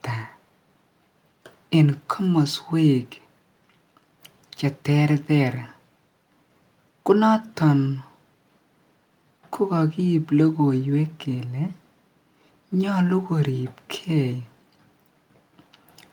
en komoswek cheterter, konoton ko kokiib lokoiwek kelee nyolu koribkee